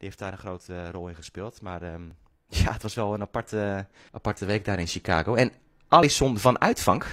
Die heeft daar een grote eh, rol in gespeeld. Maar ehm, ja, het was wel een aparte, aparte week daar in Chicago. En Alison van Uitvank